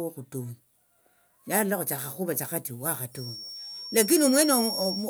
wokhutunya nalolakhutsa akhakhuwatsa khati wakhatunya lakini omwene